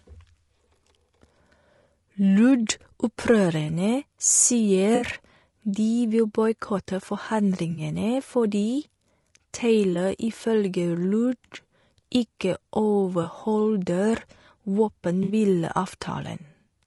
LURD-opprørerne sier de vil boikotte forhandlingene fordi Taylor ifølge LURD ikke overholder våpenhvileavtalen.